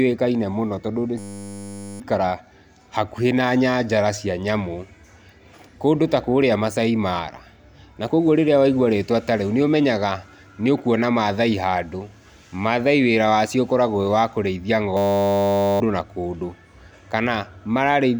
nĩciũĩkaine mũno tondũ mathai gũikara hakuhĩ na nyanjara cia nyamũ kũndũ ta kũrĩa macai mara na kũoguo rĩrĩa waigua rĩtwa ta rĩu nĩũmenyaga nĩ ũkuona Mathai handũ. Mathai wĩra wacio ũkoragwo wĩ wa kũrĩithia ng'ombe kũndũ na kũndũ kana mararĩithia